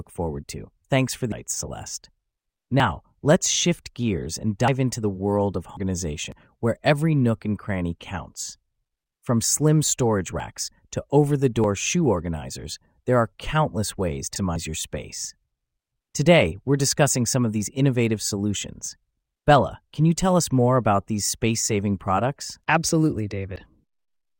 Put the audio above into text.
look forward to. Thanks for the insights, Celeste. Now, Let's shift gears and dive into the world of home organization, where every nook and cranny counts. From slim storage racks to over the door shoe organizers, there are countless ways to maximize your space. Today, we're discussing some of these innovative solutions. Bella, can you tell us more about these space saving products? Absolutely, David.